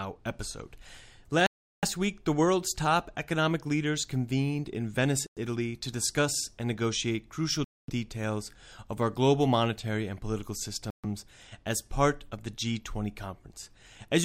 episode. Last week, the world's top economic leaders convened in Venice, Italy to discuss and negotiate crucial details of our global monetary and political systems as part of the G20 conference. As